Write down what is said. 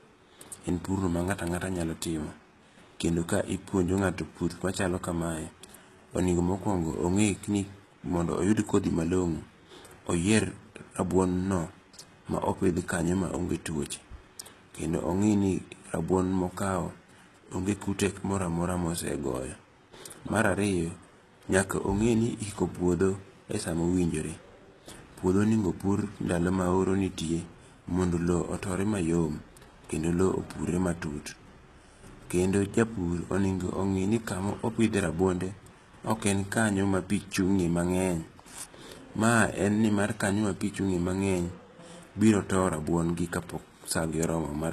En pur no ma ng'ata ngata nyalo timo. Kendo ka ipuonjo ng'ato pur machalo kamae onengo mokuongo ong'e ni mondo oyud kodhi malong'o oyier rabuon no ma opidh kanyo ma onge tuoche' Kendo ong'i ni rabuon mokawo onge kute moro amora mosegoyo. Mar ariyo nyaka ong'e ni iko puodho e sa mowinjore. Puodho onego pur ndalo ma oro nitie mondo lo otore mayom kendo lo opur re matut. Kendo japur owinjo ong'i ni kamopidhe rabuonde ok en kanyo ma pi chung'e mang'eny. Ma en ni mar kanyo ma pi chung'e mang'eny biro towo rabuon gi ka pok sa gi oromo mar